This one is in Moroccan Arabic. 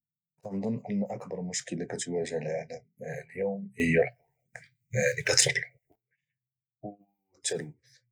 اظن ان اكبر مشكله كتواجه العالم اليوم هي الحروب يعني كثره الحروب والتلوث